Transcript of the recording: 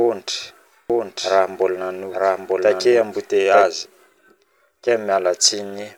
fotry raha mbola nanoiky take amboteazy kay mialatsigny